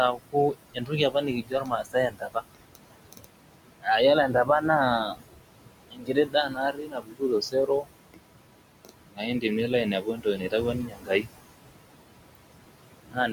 entoki apa najo imaasai entapa ore entapa naa entoki apa nikinya kitii intare nabulu too intimi, ore ake